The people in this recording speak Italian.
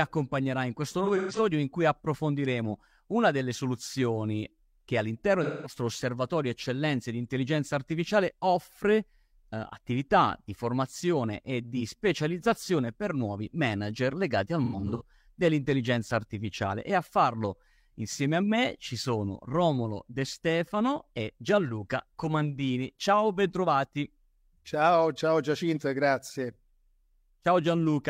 accompagnerà in questo nuovo episodio in cui approfondiremo una delle soluzioni che all'interno nostro osservatorio eccellenze di intelligenza artificiale offre eh, attività di formazione e di specializzazione per nuovi manager legati al mondo dell'intelligenza artificiale e a farlo insieme a me ci sono Romolo De Stefano e Gianluca Comandini. Ciao, bentrovati. Ciao, ciao Giacinta, grazie. Ciao Gianluca,